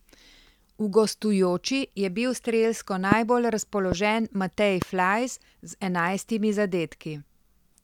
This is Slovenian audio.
V gostujoči je bil strelsko najbolj razpoložen Matej Flajs z enajstimi zadetki.